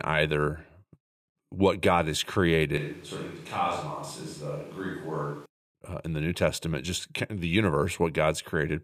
either what God has created, sort of the cosmos is the Greek word uh, in the New Testament, just the universe, what God's created.